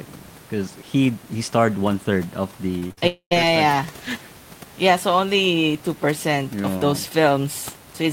because he he starred one third of the. yeah, yeah, yeah, yeah. So only two percent yeah. of those films. So